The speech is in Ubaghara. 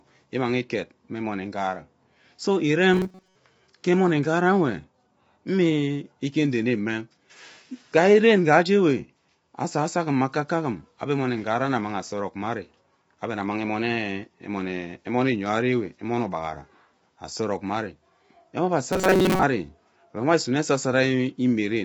mmang iket mme emon ee ughara so iren ke emon ee ughara we unne ike irene mme gai ren geije ewe asaso aghum mme akaka aghum ebe ana amang ee emonee emon ee yoriwe emon ee ugbaghara asa orok mme ari ewe ebe asai ngee mme ari oven we ari isune esasa rai imie ren